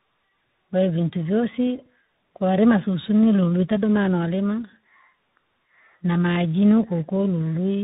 weivintu vyosi, kuarima susu nilulwi tadima naulima. Namajini ukoko ululwi,